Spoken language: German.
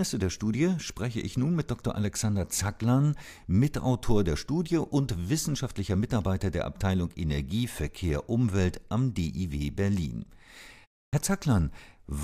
der Studie spreche ich nun mit Dr. Alexander Zacklan, Mitautor der Studie und wissenschaftlicher Mitarbeiter der Abteilung Energie, Verkehr, Umwelt am DIW Berlin. Herr Zacklan,